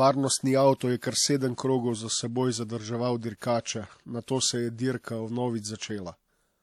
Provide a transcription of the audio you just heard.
Varnostni avto je kar sedem krogov za seboj zadrževal dirkače, nato se je dirka vnovič začela.